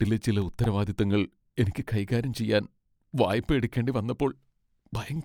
ചില ഉത്തരവാദിത്തങ്ങൾ എനിക്ക് കൈകാര്യം ചെയ്യാൻ വായ്പയെടുക്കേണ്ടി വന്നപ്പോൾ ഭയങ്കര